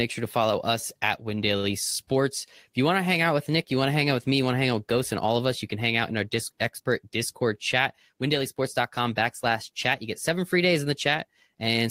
Make sure to follow us at Win Daily Sports. If you want to hang out with Nick, you want to hang out with me, you want to hang out with Ghost and all of us, you can hang out in our disc expert Discord chat, windailysports.com backslash chat. You get seven free days in the chat. And